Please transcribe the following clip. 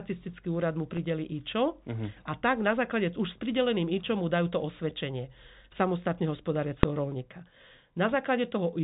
štatistický úrad mu prideli IČO uh-huh. Mhm. a tak na základe už s prideleným IČO mu dajú to osvedčenie samostatne hospodáriaceho rolníka. Na základe toho